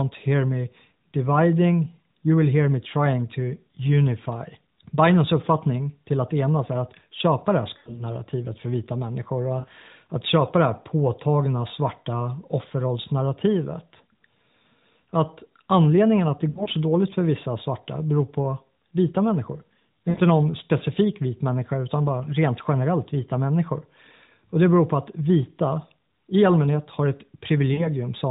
won't hear me dividing, you will hear me trying to unify. Bidens uppfattning till att enas är att köpa det här skuldnarrativet för vita människor och att köpa det här påtagna svarta offerrollsnarrativet att anledningen att det går så dåligt för vissa svarta beror på vita människor. Inte någon specifik vit människa utan bara rent generellt vita människor. Och det beror på att vita i allmänhet har ett privilegium